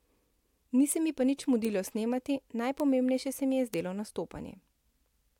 Ni se mi pa nič mudilo snemati, najpomembnejše se mi je zdelo nastopanje.